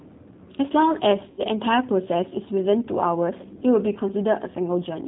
as long as the entire process is within two hours it will be considered a single journey